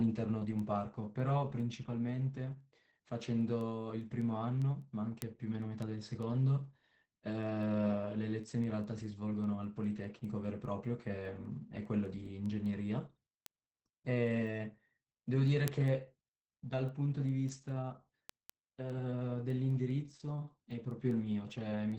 all'interno di un parco, però principalmente facendo il primo anno, ma anche più o meno metà del secondo. Eh, le lezioni in realtà si svolgono al Politecnico vero e proprio, che mm, è quello di ingegneria. E devo dire che dal punto di vista eh, dell'indirizzo è proprio il mio, cioè mi